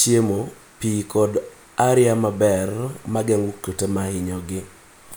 chiemo, pi, kod aria maber mageng'o kute ma hinyogi.